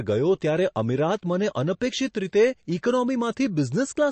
ગયો ત્યારે અમીરાત મને અનપેક્ષિત રીતે ઈકોનોમીમાંથી બિઝનેસ